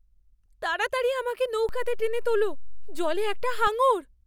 তাড়াতাড়ি আমাকে নৌকাতে টেনে তোল, জলে একটা হাঙর!